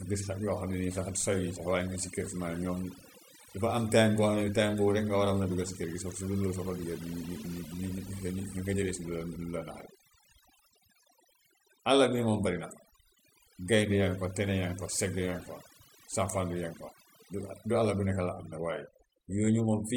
gis xaj yoo xam ne nii sax sayuñu sax waaye ñu ngi si kër ñoom dafa am time boo xam ne time boobu rek nga war a mun a dugga si kër gi so su dul loolu soo fa duggee ñu ñu ñu nga jë- nga jëlee si lu la lu la naqari. àlla bi moom bari na ko gaynde yaa ngi fa, kaña yaa nga fa, segg yaa nga fa, saafaandu yaa nga fa, du à- du àlla bu nekk la am nag waaye yooyu moom fi